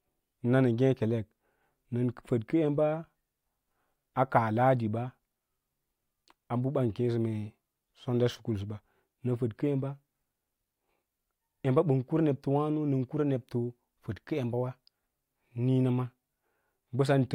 na mə ngékelek nən fədkə emba a kas laɗi ba a bə ɓan kuũ sə mee sanday school səba nən fədkə embə, emba ɓən kura nebto wàno nən kuwa nebto fədkə emba wa nǐǐna ma bəsan